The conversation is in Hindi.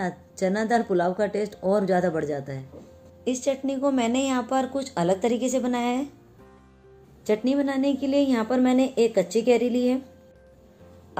चना दाल पुलाव का टेस्ट और ज़्यादा बढ़ जाता है इस चटनी को मैंने यहाँ पर कुछ अलग तरीके से बनाया है चटनी बनाने के लिए यहाँ पर मैंने एक कच्ची कैरी ली है